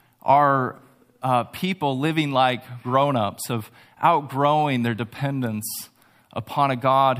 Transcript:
are uh, people living like grown ups, of outgrowing their dependence upon a God